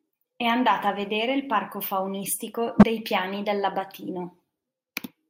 È andata a vedere il Parco Faunistico dei piani dell'Abatino.